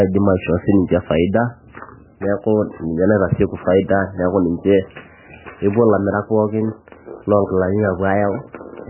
naidim aishoo sininche faida neeku ninye naitasieku faida neeku ninche epuo ilamirak loonkilani pooki apuo ayau